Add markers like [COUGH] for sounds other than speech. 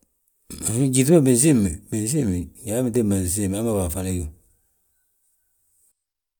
[HESITATION] gyíŧe, binsiimi binsiimi, njali ma bintiibi nsiimi hamma bàa ma fana gíw.